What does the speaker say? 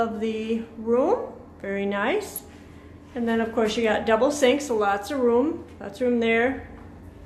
of the room. Very nice. And then of course you got double sinks, so lots of room, lots of room there,